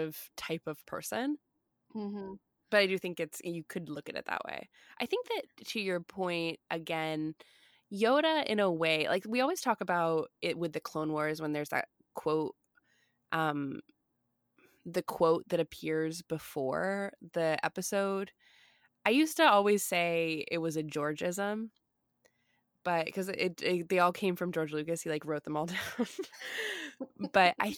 of type of person. Mm-hmm. But I do think it's you could look at it that way. I think that to your point again, Yoda in a way, like we always talk about it with the Clone Wars when there's that quote, um, the quote that appears before the episode. I used to always say it was a Georgism but because it, it, they all came from George Lucas, he like wrote them all down but I